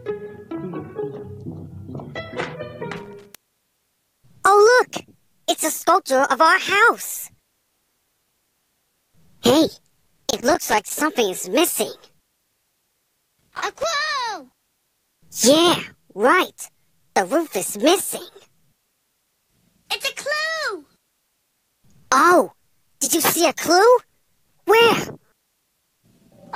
sculpture of our house. Hey, it looks like something's missing. A crow! Yeah, right. The roof is missing. It's a clue! Oh, did you see a clue? Where?